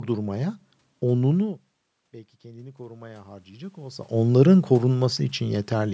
durdurmaya, 10'unu belki kendini korumaya harcayacak olsa onların korunması için yeterli.